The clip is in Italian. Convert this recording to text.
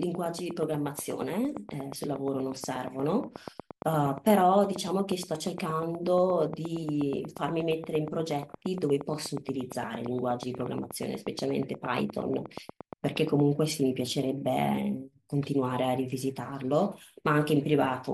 linguaggi di programmazione, eh, sul lavoro non servono, eh, però diciamo che sto cercando di farmi mettere in progetti dove posso utilizzare linguaggi di programmazione, specialmente Python, perché comunque sì, mi piacerebbe continuare a rivisitarlo ma anche in privato,